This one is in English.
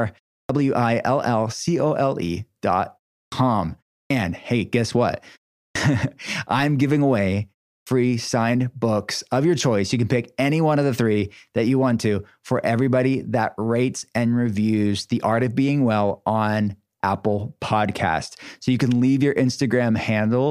W I L L C O L E dot com. And hey, guess what? I'm giving away free signed books of your choice. You can pick any one of the three that you want to for everybody that rates and reviews The Art of Being Well on Apple Podcast. So you can leave your Instagram handle